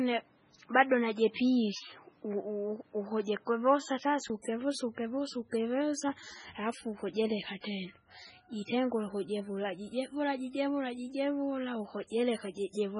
bado najipilye u- u- u- ukujikovosa tasi ukevusuke vusuke viosa, alafu ukujileka tena, jitengure ukujivula jijevula jijevula jijevula, ukijeleka jejevulage.